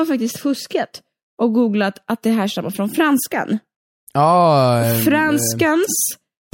jag faktiskt fuskat och googlat att det härstammar från franskan. Ja. Oh, franskans.